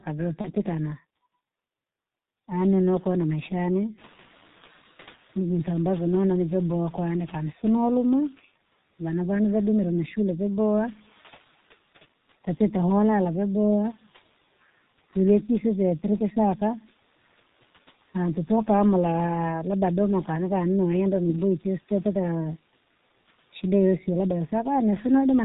vyaupatikana, ani nokona maisha yane, nivintu ambavyo nona nivyabowa kwani kani sinauluma nana vandu vadumira nashule vyabowa. Tatite holala vyabowa nivechisese terekesaka, hantu tukamulaa labda doma kanu kanu nuenda nubwiche chesitotoka, shida yoyosi labda yasakane nisina udoma